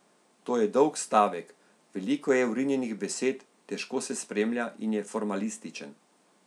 To je dolg stavek, veliko je vrinjenih besed, težko se spremlja in je formalističen.